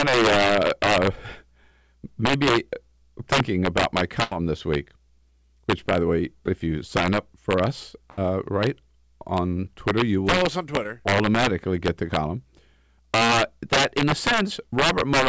a, uh, uh, maybe a, thinking about my column this week, which, by the way, if you sign up for us, uh, right, on Twitter, you will follow us on Twitter. Automatically get the column. Uh, that, in a sense, Robert Mueller